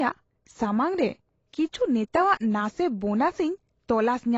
ᱨᱮᱭᱟᱜ ᱥᱟᱢᱟᱝ ᱨᱮ ᱠᱤᱪᱷᱩ ᱱᱮᱛᱟᱣᱟᱜ ᱱᱟᱥᱮ ᱵᱳᱱᱟᱥ ᱤᱧ ᱛᱚᱞᱟᱥ